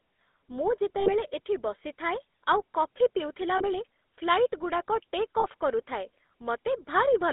ମୁଁ ଯେତେବେଳେ ଏଠି ବସିଥାଏ ଆଉ କଫି ପିଉଥିଲାବେଳେ ଫ୍ଲାଇଟ୍‌ଗୁଡ଼ାକ ଟେକ୍ ଅଫ୍ କରୁଥାଏ ମତେ ଭାରି